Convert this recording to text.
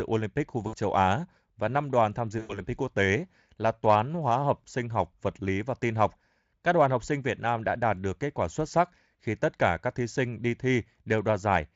Olympic khu vực châu Á và 5 đoàn tham dự Olympic quốc tế là toán, hóa học, sinh học, vật lý và tin học – các đoàn học sinh Việt Nam đã đạt được kết quả xuất sắc khi tất cả các thí sinh đi thi đều đoạt giải